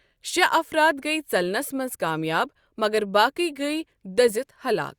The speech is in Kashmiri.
شٚے افراد گٔیہِ ژلنَس منٛز کامیاب، مگر باقٕے گٔیہِ دٔزِتھ ہلاک۔